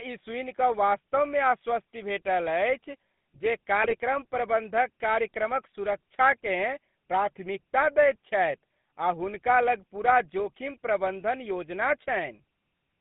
ई सुनि कऽ वास्तवमे आश्वस्ति भेटल अछि जे कार्यक्रम प्रबन्धक कार्यक्रमक सुरक्षाकेँ प्राथमिकता दैत छथि आ हुनका लग पूरा जोखिम प्रबन्धन योजना छन्हि ।